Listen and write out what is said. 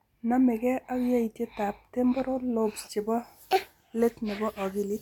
Name gee ak yaitietab temporal lobes chebo let ne bo akilit.